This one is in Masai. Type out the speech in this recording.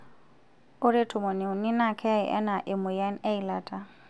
Ore tomoni uni naa keyai anaa emoyian eilata.